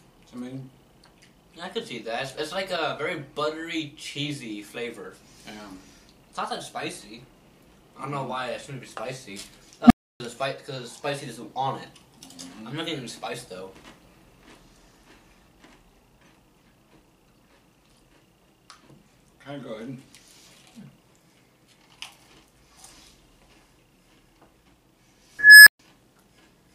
I mean, I could see that. it's like a very buttery, cheesy flavor. It's not that spicy. I don't know why it shouldn't be spicy. Oh, of the spice, because the spiciness on it. I'm not getting spice though. Kind of good.